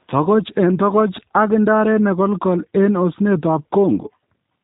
Togoch en togoch ak ndaret ne kolkol en osnetab Congo